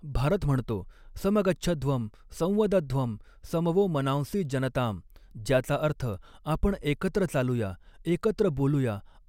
भारत म्हणतो, समगच्छध्वम् संवदध्वम् सम वो मनांसि जनताम्, ज्याचा अर्थ आपण एकत्र चालूया, एकत्र बोलूया,